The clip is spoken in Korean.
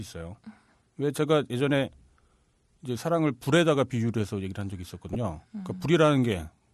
있어요. 왜 제가 예전에 이제 사랑을 불에다가 비유를 해서 얘기를 한 적이 있었거든요. 그 불이라는 게